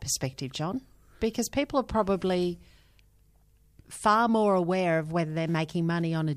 perspective, John because people are probably far more aware of whether they're making money on a